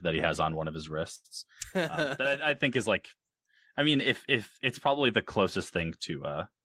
that he has on one of his wrists um, that I, I, think is like, I mean, if if it's probably the closest thing to uh,